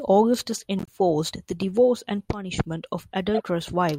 Augustus enforced the divorce and punishment of adulterous wives.